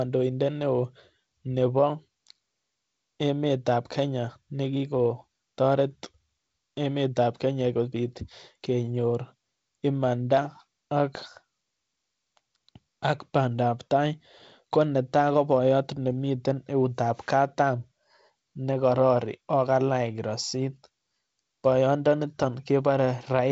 kondoindet neo nebo emet tab kenya nekikotoretemet tab kenya kobit kenyor imanda ak pandap tai ko netai ko boiyot nemiten eut ab katam nekorori o kalach iroisit, boiyo ndoniton kekuren